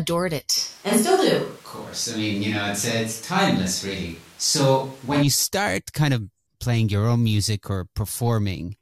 adored it and still do. Of course. I mean, you know, it's, it's timeless, really. So when you start kind of playing your own music or performing,